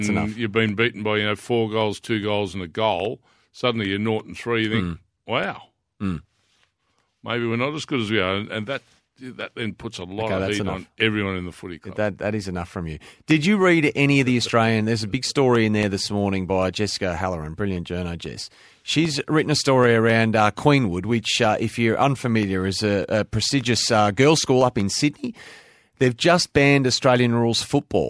enough. You've been beaten by you know four goals, two goals, and a goal. Suddenly you're naught and three. You think, mm. wow, mm. maybe we're not as good as we are, and that that then puts a lot okay, of heat enough. on everyone in the footy club. That that is enough from you. Did you read any of the Australian? There's a big story in there this morning by Jessica Halloran, brilliant journo, Jess. She's written a story around uh, Queenwood, which, uh, if you're unfamiliar, is a, a prestigious uh, girls' school up in Sydney. They've just banned Australian rules football